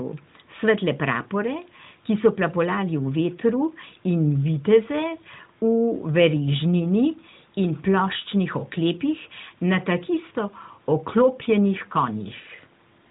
svetle prapore, ki so plapolali v vetru, in viteze v verižnini in ploščnih oklepih na takisto oklopljenih konjih.